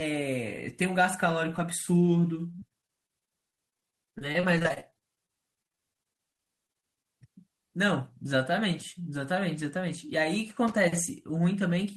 É, é, tem um gasto calórico absurdo, né? Mas Não, exatamente, exatamente, exatamente. E aí o que acontece? O ruim também é